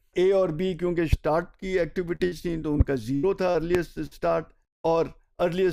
ए और बी क्योंकि स्टार्ट की एक्टिविटीज़ थी तो उनका ज़ीरो था अर्लीस्ट स्टार्ट और earliest